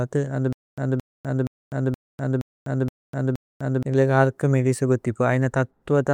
അഥി അന്ദു നിഗേ ലഗ അര്ക। മേദിസു കുഥിപു, ഐന തത്തു അഥ